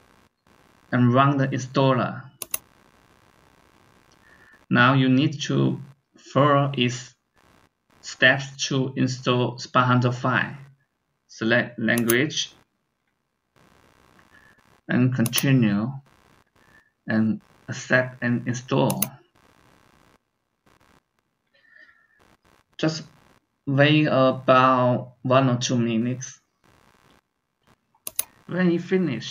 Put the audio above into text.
And run the installer. Now you need to follow its steps to install SpyHunter 5 select language and continue and accept and install. Just wait about one or two minutes. When you finish,